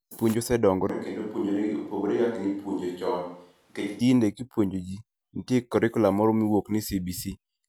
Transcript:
, puonj ose dongore kendo opogore gi kaka ne ipuonjo chon. Nikech tinde kipuonjo ji nitie curriculam moro mowuok ni CBC